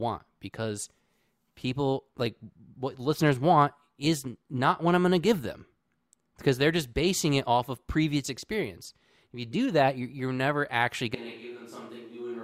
want because people like what listeners want is not what I'm going to give them because they're just basing it off of previous experience. If you do that, you're, never actually going to give them something new and